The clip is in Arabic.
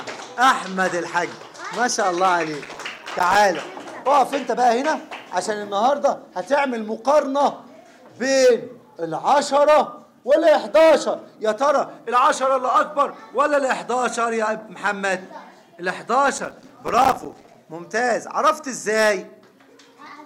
أحمد الحاج ما شاء الله عليك تعالى اقف أنت بقى هنا عشان النهاردة هتعمل مقارنة بين العشرة ولا 11 يا ترى العشرة اللي أكبر ولا ال 11 يا محمد ال 11 برافو ممتاز عرفت ازاي عشان